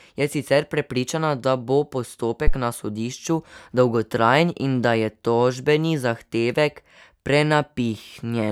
je sicer prepričana, da bo postopek na sodišču dolgotrajen in da je tožbeni zahtevek prenapihnjen.